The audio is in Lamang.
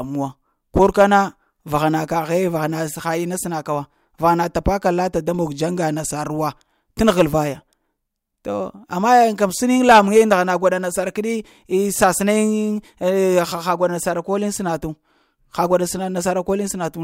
lamuŋ wa kor ka na vana ka he vahana ina səna ka wa. Vaha na tapaka lata da mog dzaŋga nasar wa ta nəhel vaya, to, ama yayiŋ kəm sən yiŋ lamuŋe da hana gwaɗa nasar kəɗi sasna yin ba ha gwaɗa nasar kol yiŋ snatawa, ha gwaɗa nasar kol yiŋ snatawa